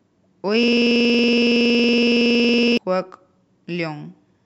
Oei Geok Leong